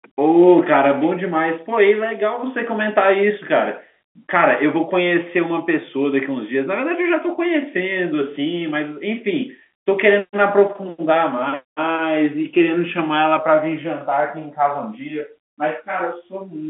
Ô, cara, bom demais. Pô, e legal você comentar isso, cara. Cara, eu vou conhecer uma pessoa daqui a uns dias. Na verdade, eu já tô conhecendo, assim, mas enfim, tô querendo aprofundar mais e querendo chamar ela para vir jantar aqui em casa um dia. Mas, cara, eu sou